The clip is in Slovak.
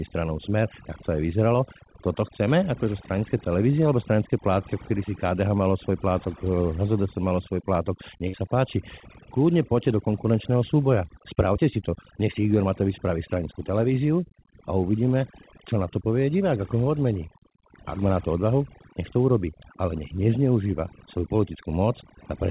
stranou Smer, tak to aj vyzeralo toto chceme, akože stranické televízie alebo stranické plátky, ako kedy si KDH malo svoj plátok, e, HZDS malo svoj plátok, nech sa páči kľudne poďte do konkurenčného súboja. Spravte si to. Nech si Igor Matovič spraví stranickú televíziu a uvidíme, čo na to povie divák, ako ho odmení. Ak má na to odvahu, nech to urobi, ale nech nezneužíva svoju politickú moc na